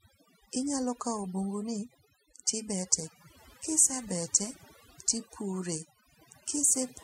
Inyalo kawo bungu ni to ibete. Kisebete to upure. Kisepure